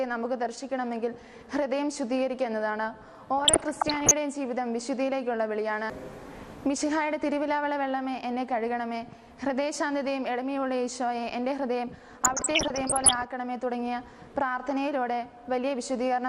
നമുക്ക് ദർശിക്കണമെങ്കിൽ ഹൃദയം ശുദ്ധീകരിക്കുക എന്നതാണ് ഓരോ ക്രിസ്ത്യാനിയുടെയും ജീവിതം വിശുദ്ധിയിലേക്കുള്ള വിളിയാണ് മിശിഹായുടെ തിരുവിലാവള വെള്ളമേ എന്നെ കഴുകണമേ ഹൃദയശാന്തതയും എളിമയുള്ള ഈശോയെ എൻ്റെ ഹൃദയം അവിടുത്തെ ഹൃദയം പോലെ ആക്കണമേ തുടങ്ങിയ പ്രാർത്ഥനയിലൂടെ വലിയ വിശുദ്ധീകരണം